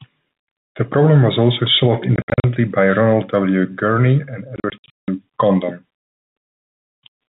The problem was also solved independently by Ronald W. Gurney and Edward U. Condon.